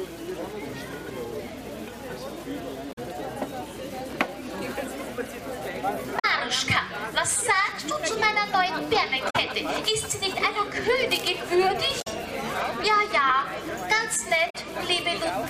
Marschka, was sagst du zu meiner neuen Bernenkette? Ist sie nicht einer Königin würdig? Ja, ja, ganz nett, liebe